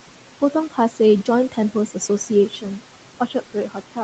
Potong Pasir Joint Temples Association Orchard Parade Hotel